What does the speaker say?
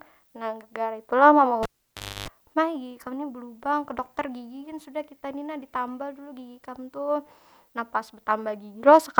Nah gegara itu loh mama nah ai gigi ikam ni belubang, ke dokter gigi gin sudah kita ni nah. Ditambal dulu gigi ikam tu! Nah pas betambal gigi lo,